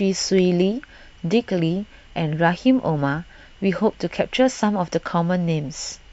Swee Lee Dick Lee and Rahim Omar we hope to capture some of the common names